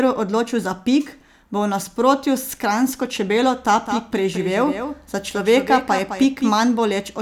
odločil za pik, bo v nasprotju s kranjsko čebelo ta pik preživel, za človeka pa je pik manj boleč